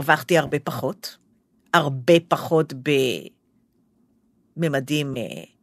הרווחתי הרבה פחות. הרבה פחות בממדים, אה,